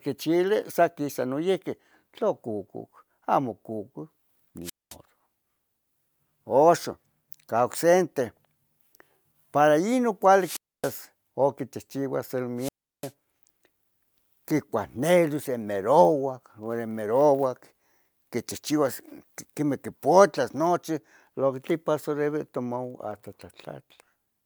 chicli sa quisa noihqui tla cucuc, tlamo cucuc nimodo. Oxon para ino cuali o quichihchiuas solomiente, quicuanelos semeroua, ore merouac quichihchiuas quemeh quiputlos nochi lo que tlen pasarivi, tomuan hasta tlahtlatlah.